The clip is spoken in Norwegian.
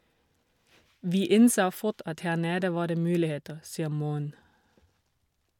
Vi innså fort at her nede var det muligheter, sier Moen.